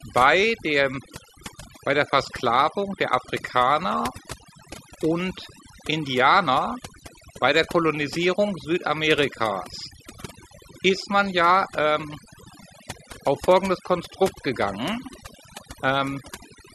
bei dem, bei der Versklavung der Afrikaner und Indianer, bei der Kolonisierung Südamerikas, ist man ja ähm, auf folgendes Konstrukt gegangen. Ähm,